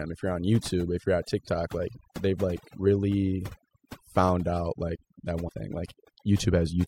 if you're on YouTube, if you're on TikTok, like, they've, like, really found out, like, that one thing. Like, YouTube has